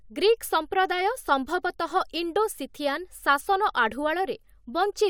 Greek ସମ୍ପ୍ରଦାୟ ସମ୍ଭବତଃ Indo Scythian ଶାସନ ଆଢ଼ୁଆଳରେ ବଞ୍ଚି